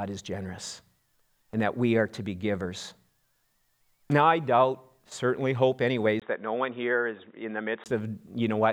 is generous and that we are to be givers. Now, I doubt, certainly hope, anyways, that no one here is in the midst of, you know what,